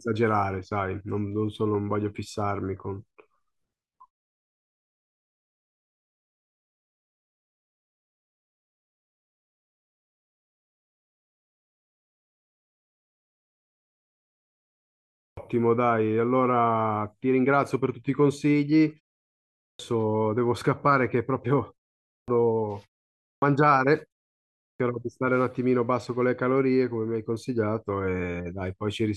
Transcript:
esagerare, sai, non, non so- non voglio fissarmi con... Ottimo, dai. Allora ti ringrazio per tutti i consigli. Adesso devo scappare che proprio vado, mangiare. Cercherò di stare un attimino basso con le calorie, come mi hai consigliato, e dai, poi ci